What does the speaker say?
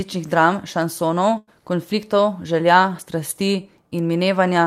različnih dram, šansonov, konfliktov, želja, strasti in minevanja,